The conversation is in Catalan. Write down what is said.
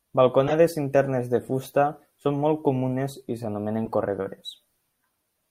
Balconades internes de fusta són molt comunes i s'anomenen corredores.